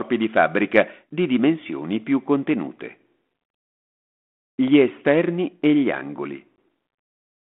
di fabbrica di dimensioni più contenute. Gli esterni e gli angoli.